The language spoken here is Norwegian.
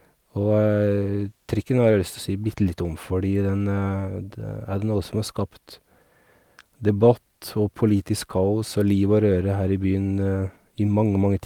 Og trikken har jeg lyst å si bitte litt om, fordi den de er det noe som har skapt debatt og politisk kaos og liv og røre her i byen i mange, mange